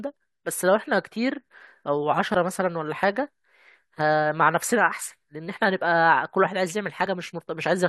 بس لو احنا كتير أو عشرة مثلا ولا حاجة ه- مع نفسنا أحسن لأن احنا هنبقى كل واحد عايز يعمل حاجة مش مرت... مش عايز